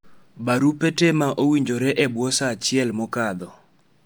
barupe te ma owinjore e bwo saa achiel ma okadho